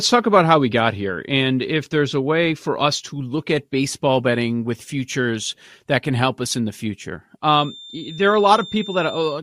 talk about how we got here and if there's a way for us to look at baseball betting with futures that can help us in the future. Um, there are a lot of people that are oh, like,